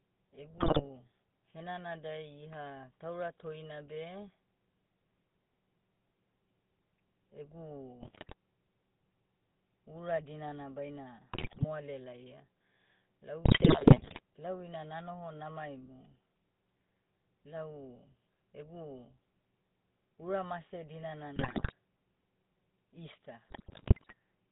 Egu, henanadai iha taura toina beh, egu, ura dinana baina moale laia. Lause- lau ina nanoho namaimu, lau, egu, uramse dinana na, easter.